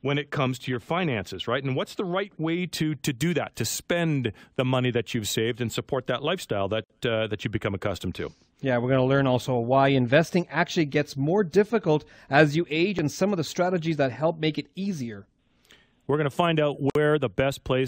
when it comes to your finances, right? And what's the right way to to do that? To spend the money that you've saved and support that lifestyle that uh, that you become accustomed to. Yeah, we're going to learn also why investing actually gets more difficult as you age and some of the strategies that help make it easier. We're going to find out where the best place